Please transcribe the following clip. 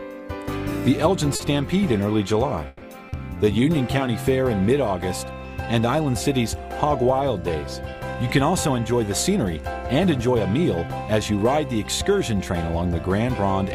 the Elgin Stampede in early July, the Union County Fair in mid-August, and Island City's Hog Wild Days. You can also enjoy the scenery and enjoy a meal as you ride the excursion train along the Grande Ronde